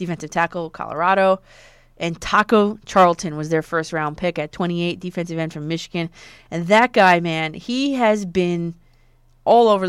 defensive tackle, Colorado, and Taco Charlton was their first round pick at 28, defensive end from Michigan. And that guy, man, he has been all over